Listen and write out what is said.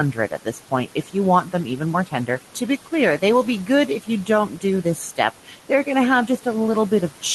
at this point if you want them even more tender. To be clear, they will be good if you don't do this step. They're going to have just a little bit of